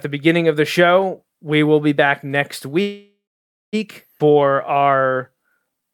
the beginning of the show, we will be back next week for our